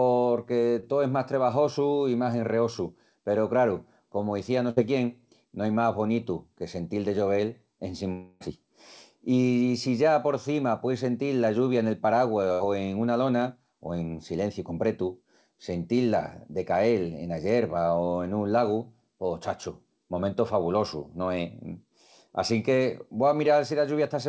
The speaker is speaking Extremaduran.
porque tó es más trebajosu i más enreosu. Peru, craru, comu iziá no sé quién, no ai ná más bonitu que sentil de llovel en sin mojal-si. I si ya por cima pueis sentil la lluvia nel parauguas o en una lona, o en silenciu compretu, sentí-la de cael ena yerba o en un lagu... Pos, chacho! momentu fabulosu, no es? Assinque vo a miral si da lluvia esta